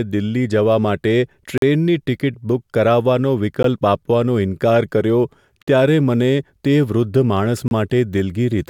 દિલ્હી જવા માટે ટ્રેનની ટિકિટ બુક કરાવવાનો વિકલ્પ આપવાનો ઇન્કાર કર્યો ત્યારે મને તે વૃદ્ધ માણસ માટે દિલગીરી